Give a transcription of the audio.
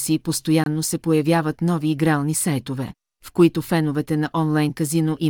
постоянно се появяват нови игрални сайтове, в които феновете на онлайн казино